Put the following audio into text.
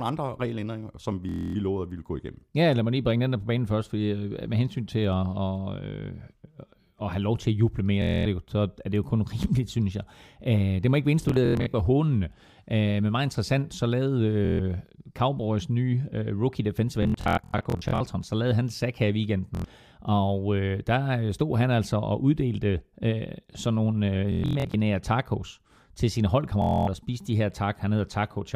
andre regelændringer, som vi, vi lovede, at vi ville gå igennem. Ja, lad mig lige bringe den der på banen først, fordi øh, med hensyn til at, at øh, at have lov til at juble mere, det jo, så er det jo kun rimeligt, synes jeg. Øh, det må ikke være indstuderet, det må ikke være hånende. Øh, men meget interessant, så lavede øh, Cowboys nye øh, rookie defensive end, Taco Charlton, så lavede han sack her i weekenden. Og øh, der øh, stod han altså og uddelte øh, sådan nogle øh, imaginære tacos til sine holdkammerater, der spiste de her tak. Han hedder Taco